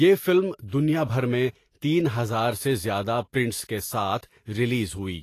یہ فلم دنیا بھر میں تین ہزار سے زیادہ پرنٹس کے ساتھ ریلیز ہوئی۔